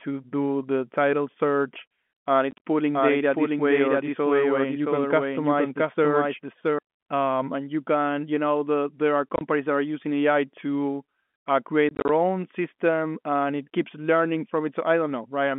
to do the title search and it's pulling data this way or this other way and you can customize the search um, and you can you know the there are companies that are using ai to uh, create their own system and it keeps learning from it so i don't know right i'm